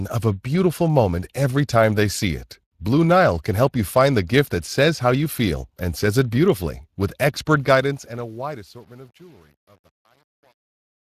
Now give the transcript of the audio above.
of a beautiful moment every time they see it. Blue Nile can help you find the gift that says how you feel and says it beautifully with expert guidance and a wide assortment of jewelry of the highest quality at